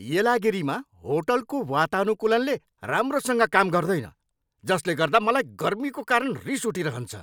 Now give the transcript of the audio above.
येलागिरीमा होटलको वातानुकूलनले राम्रोसँग काम गर्दैन जसले गर्दा मलाई गर्मीको कारण रिस उठिरहन्छ।